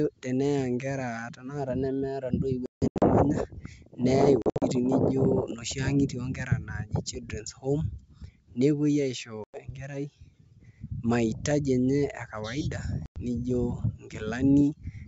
inkera nemeeta intoiwuo, neyai inoshi wuejitin naaji children's home nepwoi aisho enkerai mahitaji enye e kawaida nijo inkilani,